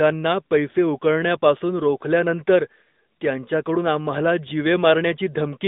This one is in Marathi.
गुंडांना पैसे उकळण्यापासून रोखल्यानंतर त्यांच्याकडून आम्हाला जीवे मारण्याची धमकी